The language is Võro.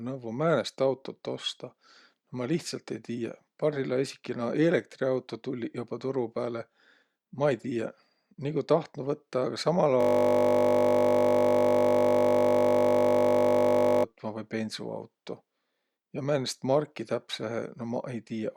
nõvvo, määnest autot ostaq. Ma lihtsält ei tiiäq. Parhilla esiki naaq eelektriautoq tulliq joba turu pääle. Ma ei tiiäq, nigu tahtnuq võttaq, aga samal võtma vai bensuauto? Ja määnest marki täpsähe? No maq ei tiiäq.